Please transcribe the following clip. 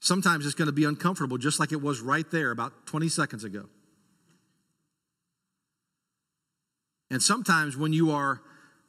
Sometimes it's going to be uncomfortable, just like it was right there about 20 seconds ago. And sometimes when you are